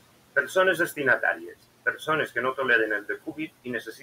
Persones destinatàries: persones que no toleren el decúbit i necessiten